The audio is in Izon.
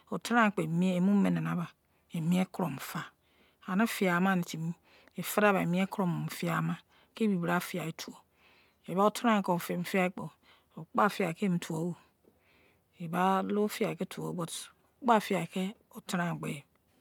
altrai mien ma mene na ba mien kru mufa ane fiai ama ne timi fe de ba mien kru mo fiai ama ke ebi bra fia tuwu con fe mo fiai kpo, egba fiai ke mi tu wu by law fia ke tuwu kpo,